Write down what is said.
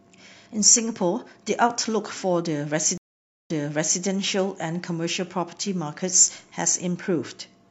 in Singapore the outlook for the residential and commercial property markets has improved